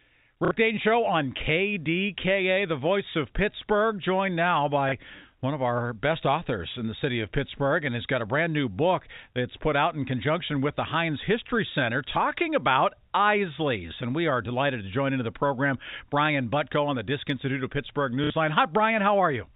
Rick Dayton Show on KDKA, the voice of Pittsburgh, joined now by one of our best authors in the city of Pittsburgh and has got a brand new book that's put out in conjunction with the Heinz History Center talking about Isaly's. And we are delighted to join into the program Brian Butko on the Disc Institute of Pittsburgh Newsline. Hi, Brian. How are you?